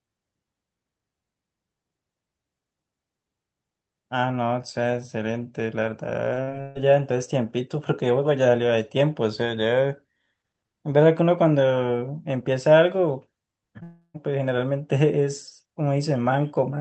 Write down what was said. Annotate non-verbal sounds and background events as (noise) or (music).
Ah, no, o sea, excelente, la verdad. Ya lleva entonces tiempito, porque yo juego ya salió de tiempo, o sea, ya. Es verdad que uno cuando empieza algo, pues generalmente (laughs) es, como dicen, manco,